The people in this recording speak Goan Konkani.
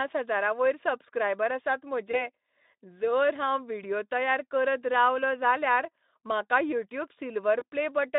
हजारा वयर सबस्क्रायबर आसात म्हजे. जर हांव व्हिडियो तयार करत रावलों जाल्यार म्हाका युट्यूब सिल्व्हर प्ले बटन